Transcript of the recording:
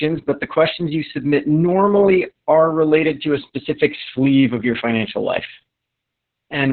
but the questions you submit normally are related to a specific sleeve of your financial life. And